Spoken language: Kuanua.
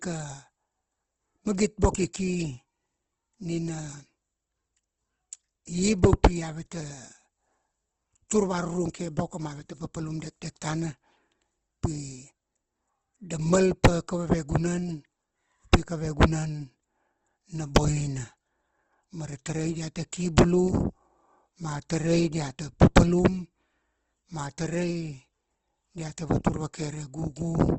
aumanaika, magit boko i ki, nina i iba pi aveta, tur varurung ke boko ma aveta papalum dekdek tana, pi da mal pa kaveve guna, pi kaveve gunan, na boina Mara tarai diat ki bulu, ma tarai diata papalum, ma tarai diata vatur vake ra gugu,